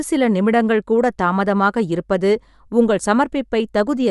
சில நிமிடங்கள் கூட தாமதமாக இருப்பது உங்கள் சமர்ப்பிப்பை